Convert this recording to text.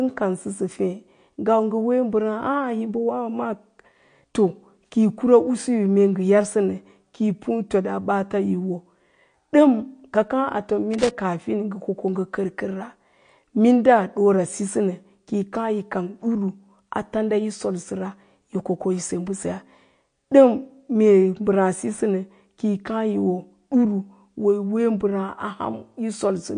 ngən kansəsə féé mau ngə wee to kəi kura usuyi yi puú tet a baata kəi wo, ɗəm kə káá a tom minda kaafin ngə ko ko ngə kərkərra minda ɗoora sisəna kəi káá yi kang duru a tanda yi solsəra, yi ko koyi sɛ mbəseyaa, ɗəm mee mbəráá sisə nə kəi káá yi wo duru, wo yi wee mbəráá a ham yi solsə